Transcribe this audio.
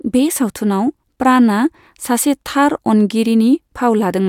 बे सावथुनआव, प्राणआ सासे थार अनगिरिनि फाव लादोंमोन।